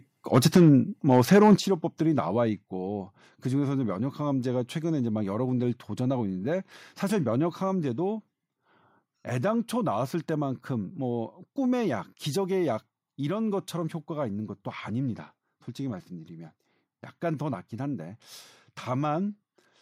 어쨌든 뭐 새로운 치료법들이 나와 있고 그 중에서는 면역항암제가 최근에 이제 막 여러 군데를 도전하고 있는데 사실 면역항암제도 애당초 나왔을 때만큼 뭐 꿈의 약, 기적의 약 이런 것처럼 효과가 있는 것도 아닙니다. 솔직히 말씀드리면 약간 더 낫긴 한데 다만